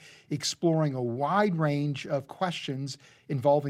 exploring a wide range of questions involving